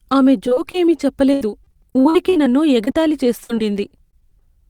ఆమె జోక్ ఏమీ చెప్ప లేదు, ఊరికే నన్ను ఎగతాళి చేస్తుండింది.